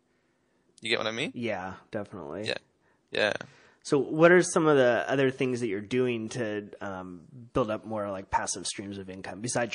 You get what I mean? Yeah, definitely. Yeah. Yeah. So, what are some of the other things that you're doing to um, build up more like passive streams of income besides